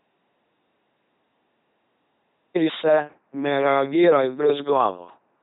umiri se, ne reagiraj brezglavo.